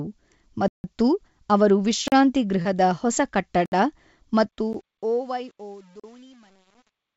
ಮತ್ತು ಅವರು ವಿಶ್ರಾಂತಿ ಗೃಹದ ಹೊಸ ಕಟ್ಟಡ ಮತ್ತು ಒವೈಒ ದೋಣಿ ಮನೆಯನ್ನು ಉದ್ಘಾಟಿಸಿದರು.